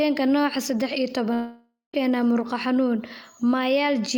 nooca sedex iyo tobnaad keenaa murqo xanuun (myalgia).